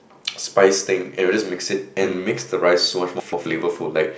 spice thing and we just mix it and it makes the rice so much more flavourful like